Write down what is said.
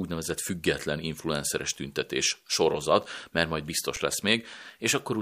úgynevezett független influenceres tüntetés sorozat, mert majd biztos lesz még, és akkor